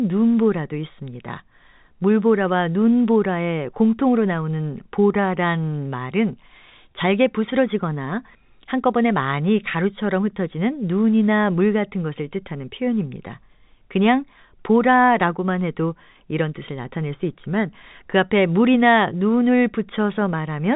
눈보라도 있습니다. 물보라와 눈보라의 공통으로 나오는 보라란 말은 잘게 부스러지거나 한꺼번에 많이 가루처럼 흩어지는 눈이나 물 같은 것을 뜻하는 표현입니다. 그냥 보라라고만 해도 이런 뜻을 나타낼 수 있지만 그 앞에 물이나 눈을 붙여서 말하면